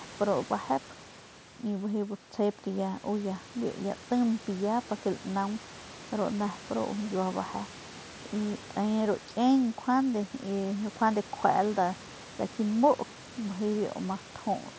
bejep y bijiy ya tsjep biu u ya tiñp ya para que lanaung ru nep ru nkiua beje y te ru kieng njuande kjueel nda ki nmu bijiy biu ma